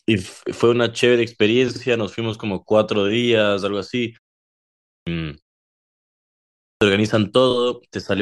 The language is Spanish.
Y f- fue una chévere experiencia, nos fuimos como cuatro días, algo así, mm, organizan todo, te sale